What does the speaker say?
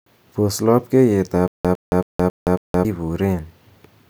pos lobkeiyet ab olekiburen